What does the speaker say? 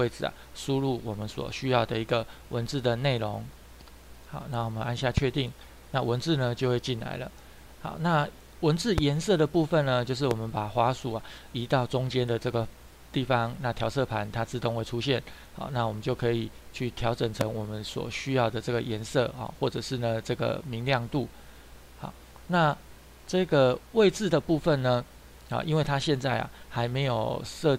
位置啊，输入我们所需要的一个文字的内容，好，那我们按下确定，那文字呢就会进来了。好，那文字颜色的部分呢，就是我们把花鼠啊移到中间的这个地方，那调色盘它自动会出现。好，那我们就可以去调整成我们所需要的这个颜色啊，或者是呢这个明亮度。好，那这个位置的部分呢，啊，因为它现在啊还没有设